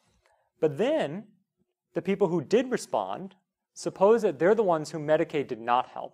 But then the people who did respond suppose that they're the ones who Medicaid did not help.